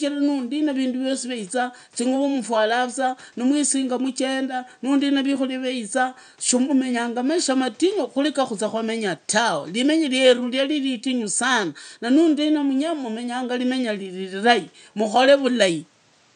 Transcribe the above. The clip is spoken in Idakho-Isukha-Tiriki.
nundina vindu vyosi viaizu zinguvu mufwala vuzwa nimuisinga maisha matinyu kuri kuzee kwamenyaa tawe, limenya iyeru lyari litinyu sana na nuundina munyee, mumenganaa limenya lililirai mukhole vulai